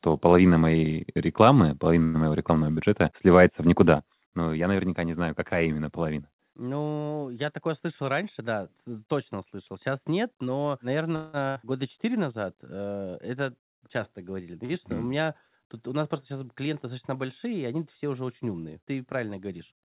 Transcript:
что половина моей рекламы, половина моего рекламного бюджета сливается в никуда. Но я наверняка не знаю, какая именно половина. Ну, я такое слышал раньше, да, точно слышал. Сейчас нет, но, наверное, года четыре назад э, это часто говорили. Видишь, mm. у меня Тут у нас просто сейчас клиенты достаточно большие, и они все уже очень умные. Ты правильно говоришь. Знаешь, как сложно